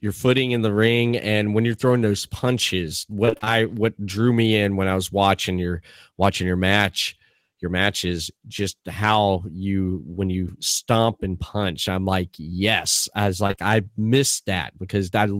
your footing in the ring and when you're throwing those punches what i what drew me in when i was watching your watching your match your matches just how you when you stomp and punch i'm like yes i was like i missed that because i